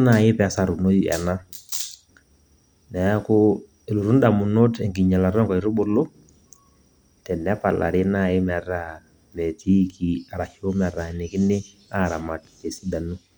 nai pesarunoi ena. Neeku elotu indamunot enkinyalata onkaitubulu, tenepalari nai metaa metiiki arashu metaanikini aramat tesidanao.